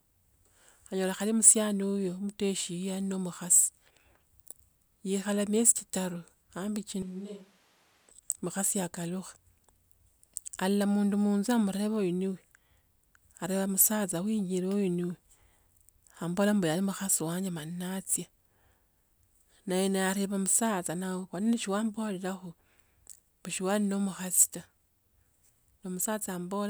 yanyola khane musiano huyo mteshio ano mkhasi. Ye khala miesi chitru, ambi chiinne, mkhasi akalukha. Aliila mundu munja na amureba uno ni wi, arera munjaza wi ni njirowe nyu, abubola yaba mkhasi wanje naachia. Nae nareba msaacha sikila sina wambola ta. ne msacha yamubhola